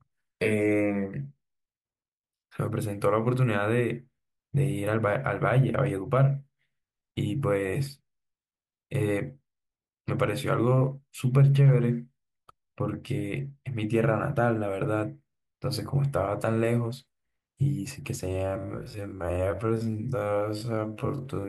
eh, se me presentó la oportunidad de, de ir al, va- al valle, a Valledupar, y pues eh, me pareció algo súper chévere porque es mi tierra natal, la verdad. Entonces, como estaba tan lejos y se- que se, haya- se me haya presentado esa